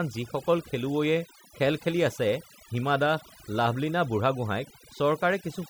যিসকল খেলুৱৈয়ে খেল খেলি আছে, হিমা দাস, লাভলীনা বুঢ়াগোহাঁইক চৰকাৰে কিছু